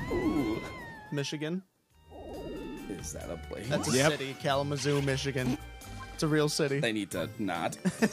Kalamazoo. Michigan. Is that a place? That's a yep. city, Kalamazoo, Michigan. It's a real city. They need to not.